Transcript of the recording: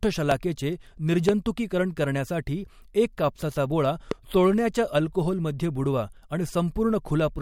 ओष्ठशलाकेचे निर्जंतुकीकरण करण्यासाठी, एक कापसाचा बोळा चोळण्याच्या अल्कोहोलमध्ये बुडवा आणि संपूर्ण खुला